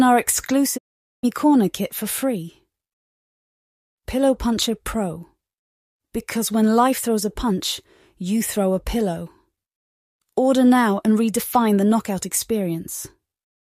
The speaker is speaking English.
our exclusive Corner kit for free. Pillow Puncher Pro, because when life throws a punch, you throw a pillow. Order now and redefine the knockout experience.